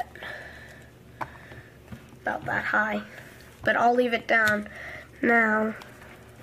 it. About that high. But I'll leave it down now